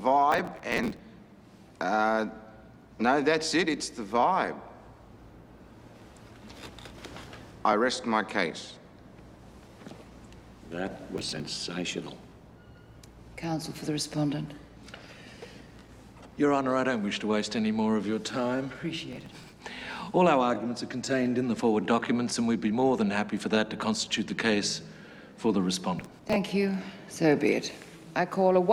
vibe, and uh, no, that's it. It's the vibe. I rest my case. That was sensational. Counsel for the respondent. Your Honor, I don't wish to waste any more of your time. Appreciate it. All our arguments are contained in the forward documents, and we'd be more than happy for that to constitute the case for the respondent. Thank you. So be it. I call a